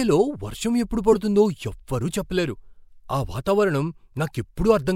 వర్షం ఎప్పుడు పడుతుందో ఎవ్వరూ చెప్పలేరు, ఆ వాతావరణం నాకెప్పుడూ అర్ధం